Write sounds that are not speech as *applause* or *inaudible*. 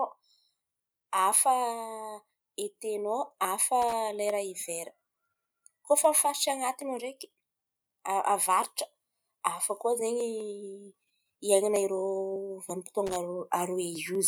an̈ao. Hafa eten̈ao, hafa lera hivera. Koa amy faritry an̈atiny ao ndraiky avaratra, hafa koa zen̈y iain̈ana rô *hesitation* rô vanim-potoana rô aroe iô